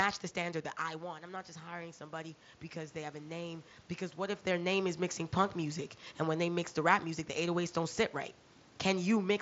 match the standard that I want. I'm not just hiring somebody because they have a name, because what if their name is mixing punk music and when they mix the rap music, the 808s don't sit right? Can you mix